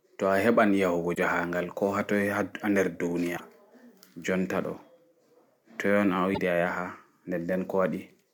To a heɓan yahugo jaaangal kohatoi ha nɗer ɗuniya jonta ɗo toi on ayiɗi ayaha nɗen nɗen kowaɗi